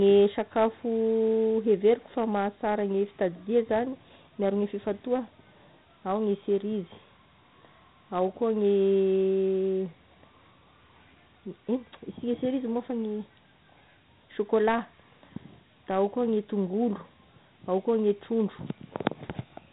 ny sakafo heveriko fa mahasara ny fitadidia zany miaro ny fifantoha, ao ny serizy, ao koa ny ino sy ny serizy moa fa gny chocolat, da ao koa ny tongolo, da ao koa ny trondro.